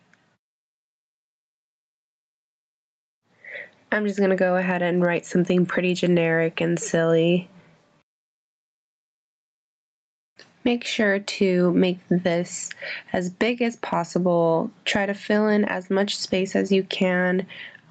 I'm just going to go ahead and write something pretty generic and silly. Make sure to make this as big as possible. Try to fill in as much space as you can